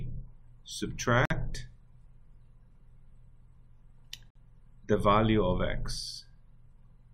subtract the value of x.